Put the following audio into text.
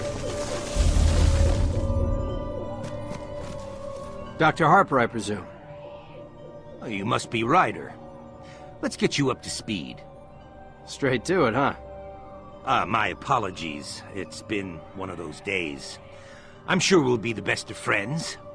Dr. Harper, I presume. Oh, you must be Ryder. Let's get you up to speed. Straight to it, huh? Ah, uh, my apologies. It's been one of those days. I'm sure we'll be the best of friends.